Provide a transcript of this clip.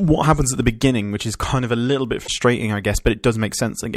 what happens at the beginning, which is kind of a little bit frustrating, I guess, but it does make sense, I